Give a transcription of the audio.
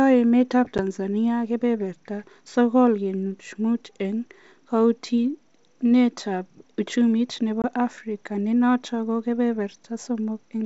emet ab Tanzania kebeerta 6.5 en kautinet ab uchumi nebo africa nenoton ko keberta somok en